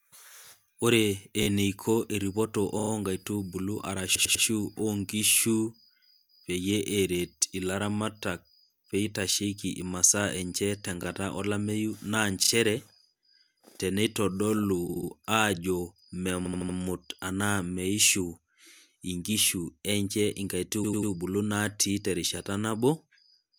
Ore eniko eripoto oonkaitubulu orashu oonkishu peyie eret ilaramatak pee eitasheki inasaa enche tenkata olamayeu naa nchere tenitodolu ajo memut ashu meishu nkishu enye nkaitubulu natii terishata nabo